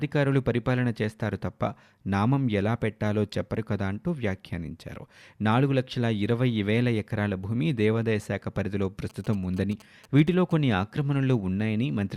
అధికారులు పరిపాలన చేస్తారు తప్ప నామం ఎలా పెట్టాలో చెప్పరు కదా అంటూ వ్యాఖ్యానించారు నాలుగు లక్షల ఇరవై వేల ఎకరాల భూమి దేవాదాయ శాఖ పరిధిలో ప్రస్తుతం ప్రస్తుతం ఉందని వీటిలో కొన్ని ఆక్రమణలు ఉన్నాయని మంత్రి